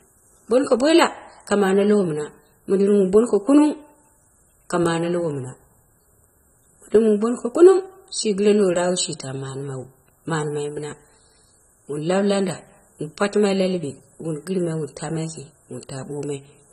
bonko baila ka mane lowo mɨna, modɨn wun bon kumung kamane lowo mɨna, domin bonko kunung, shi gɨre lo rawu shita man mai mawu, man mai mɨna, wun lap lada, wun batɨmai la liɓe, wun gɨr mai wen ta mai yiki wun ta ɓomai,